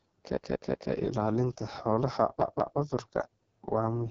Ka ilaalinta xoolaha cudurada waa